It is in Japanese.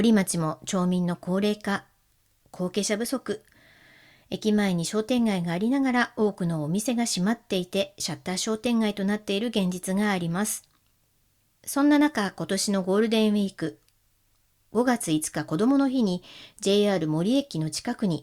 森町も町民の高齢化後継者不足駅前に商店街がありながら多くのお店が閉まっていてシャッター商店街となっている現実がありますそんな中今年のゴールデンウィーク5月5日子どもの日に JR 森駅の近くに